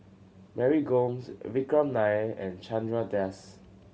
Mary Gomes Vikram Nair and Chandra Das